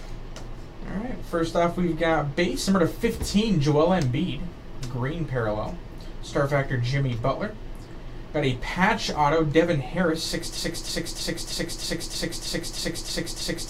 right, first off, we've got base number to 15, Joel Embiid, green parallel. Star Factor, Jimmy Butler. Got a patch auto, Devin Harris, 16